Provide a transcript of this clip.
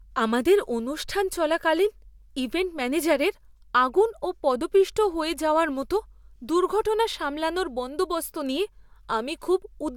আমাদের অনুষ্ঠান চলাকালীন ইভেন্ট ম্যানেজারের আগুন ও পদপিষ্ট হয়ে যাওয়ার মতো দুর্ঘটনা সামলানোর বন্দোবস্ত নিয়ে আমি খুব